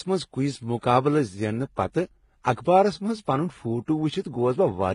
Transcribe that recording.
منز کوئز مقابلہٕ زیننہٕ پتہٕ اخبارس منز پنن فوٹو وُچھتھ گوس بہٕ